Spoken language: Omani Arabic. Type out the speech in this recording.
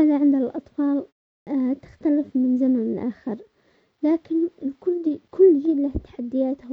عند الاطفال تختلف من زمن لاخر، لكن لكل-كل جيل له تحدياته